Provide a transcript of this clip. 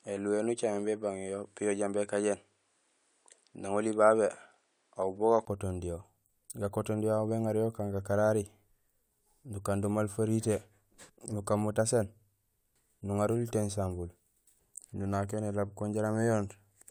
Ēluw éni ucaméén bébang yo piyo jambi ékajéén, nang oli babé, wa bo gakotondi yo. Gakotondi aw béŋaar yo ukaan gakarari, nukando maal faritee, nukaan mutaséén, nuŋaar ulitéén sambun, nunaak yo nélaab kun jaraam éyonde,